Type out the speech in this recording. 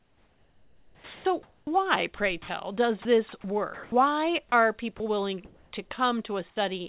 So, why, pray tell, does this work? Why are people willing to come to a study